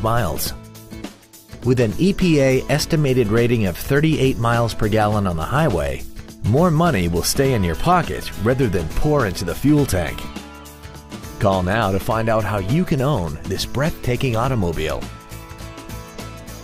miles. With an EPA estimated rating of 38 miles per gallon on the highway, more money will stay in your pocket rather than pour into the fuel tank. Call now to find out how you can own this breathtaking automobile.